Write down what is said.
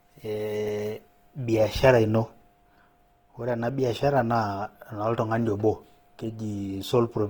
eh biashara ino. Ore ena biashara, naa enoltung'ani obo. Keji sole